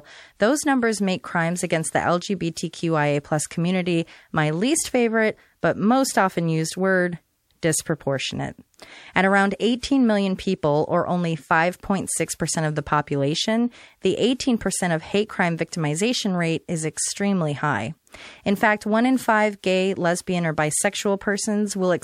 those numbers make crimes against the LGBTQIA community my least favorite, but most often used word disproportionate. At around 18 million people, or only 5.6% of the population, the 18% of hate crime victimization rate is extremely high. In fact, one in five gay, lesbian, or bisexual persons will